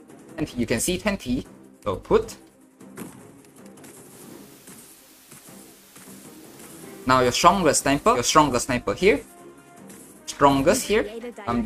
20, you can see 20. So put. Now your strongest sniper, your strongest sniper here. Strongest here. Um,